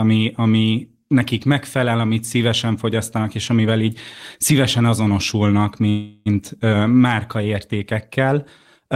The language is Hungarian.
ami, ami nekik megfelel, amit szívesen fogyasztanak, és amivel így szívesen azonosulnak, mint ö, márkaértékekkel.